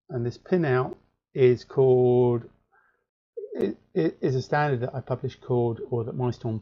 and this pinout is called, it, it is a standard that I publish called, or that MyStorm